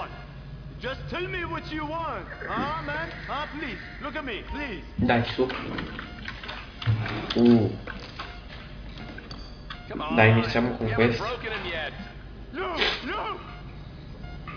Just tell me what you want. Ah, huh, man? Ah, huh, please. Look at me, please. Nice. Ooh. Dai, iniziamo con questo. No, no!